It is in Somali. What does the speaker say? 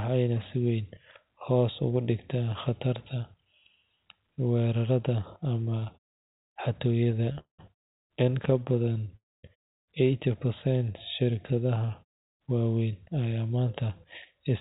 waxayna si weyn hoos ugu dhigtaa khatarta weerarrada ama xatooyada. In ka badan eighty percent shirkadaha waaweyn ayaa maanta